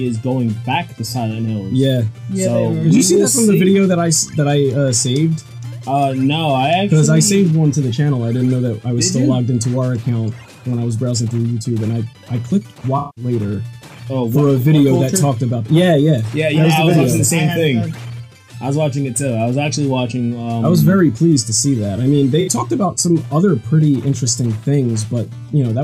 is going back to Silent Hills. Yeah. Yeah. So did you see that from the video that I that I uh, saved? Uh, no, I actually because I saved one to the channel. I didn't know that I was did still you? logged into our account when I was browsing through YouTube, and I I clicked watch later oh, for what, a video that talked about. Yeah, yeah, yeah, yeah. I was video. watching the same uh, thing. I was watching it too. I was actually watching. Um, I was very pleased to see that. I mean, they talked about some other pretty interesting things, but you know that